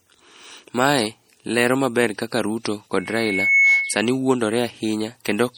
Mae lero maber kaka Ruto kod Raila sani wuondore ahinya ,kendo ok